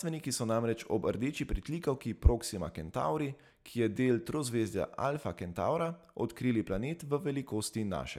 so namreč ob rdeči pritlikavki Proksima Kentavri, ki je del trozvezdja Alfa Kentavra, odkrili planet, v velikosti našega.